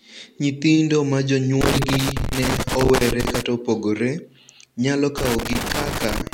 Nyithindo ma jonyuolgi ne owere kata opogore nyalo kawogi kaka